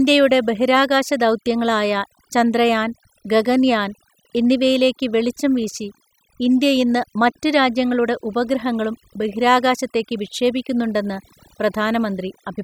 ഇന്ത്യയുടെ ബഹിരാകാശദൗത്യങ്ങളായ ചന്ദ്രയാൻ, ഗഗൻയാൻ എന്നിവയിലേക്കു വെളിച്ചംവീശി, ഇന്ത്യയിന്നു മറ്റു രാജ്യങ്ങളുടെ ഉപഗ്രഹങ്ങളും ബഹിരാകാശത്തേക്കു വിക്ഷേപിക്കുന്നുണ്ടെന്നു പ്രധാനമന്ത്രി